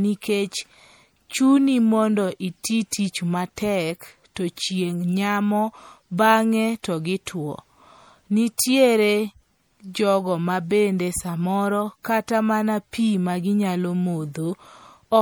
nikech chuni mondo iti tich matek to chieng' nyamo bang'e to gituo. Nitiere jogo ma bende samoro katamana pi ma ginyalo modho